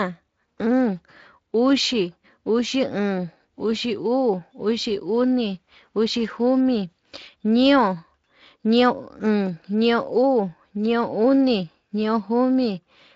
óón, uxi, uxi oon, uxi uu, uxi oni, uxi komi, ñeon, ñeon oon, ñeon uu, ñeon oni, ñeon komi,